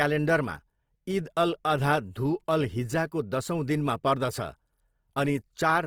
क्यालेन्डरमा, इद अल अधा धु अल हिज्जाको दसौँ दिनमा पर्दछ अनि चार